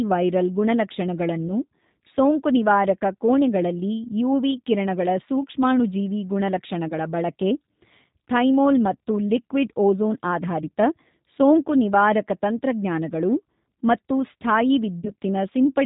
antiviral ಗುಣಲಕ್ಷಣಗಳನ್ನು, ಸೋಂಕುನಿವಾರಕ ಕೋಣೆಗಳಲ್ಲಿ ಯುವಿ ಕಿರಣಗಳ ಸೂಕ್ಷ್ಮಾಣುಜೀವಿ ಗುಣಲಕ್ಷಣಗಳ ಬಳಕೆ, ಥೈಮೋಲ್ ಮತ್ತು ಲಿಕ್ವಿಡ್ ಓಝೋನ್ ಆಧಾರಿತ ಸೋಂಕುನಿವಾರಕ ತಂತ್ರಜ್ಞಾನಗಳು ಮತ್ತು ಸ್ಥಾಯೀ ವಿದ್ಯುತ್ತಿನ